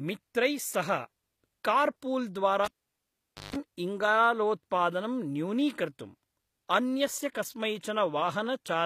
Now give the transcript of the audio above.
मित्रैः सह कार्पूल् द्वारा इङ्गालोत्पादनं न्यूनीकर्तुम्, अन्यस्य कस्मैचन वाहनचालनस्य